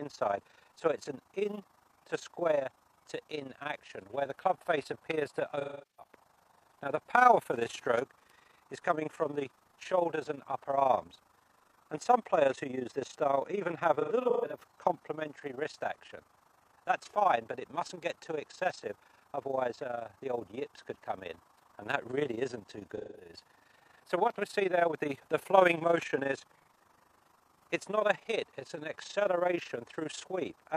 inside. So it's an in to square to in action where the club face appears to Now the power for this stroke is coming from the shoulders and upper arms. And some players who use this style even have a little bit of complementary wrist action. That's fine, but it mustn't get too excessive, otherwise uh, the old yips could come in. And that really isn't too good news. So what we see there with the, the flowing motion is, it's not a hit, it's an acceleration through sweep.